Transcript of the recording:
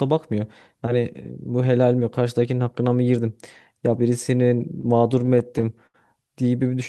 da bakmıyor. Hani e, bu helal mi? Karşıdakinin hakkına mı girdim? Ya birisinin mağdur mu ettim? diye bir